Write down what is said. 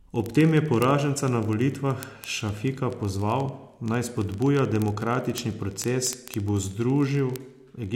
Ob tem je poraženca na volitvah Šafika pozval, naj spodbuja demokratični proces, ki bo združil